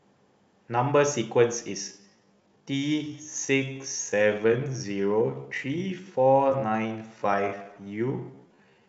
number sequence is T six seven zero three four nine five U